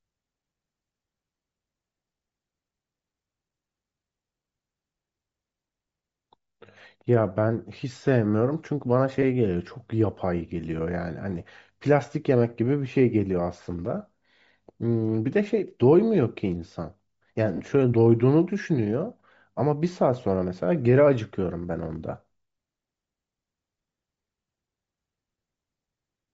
Ya ben hiç sevmiyorum çünkü bana şey geliyor çok yapay geliyor yani hani plastik yemek gibi bir şey geliyor aslında. Hmm, bir de şey doymuyor ki insan. Yani şöyle doyduğunu düşünüyor ama bir saat sonra mesela geri acıkıyorum ben onda.